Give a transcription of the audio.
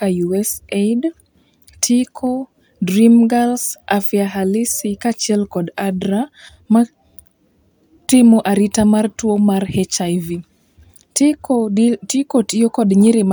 USAID, TIKO, DREAM GIRLS, AFYA HALISI kaachiel kod ADRA matimo arita mar tuo mar HIV. Tiko tiyo kod nyiri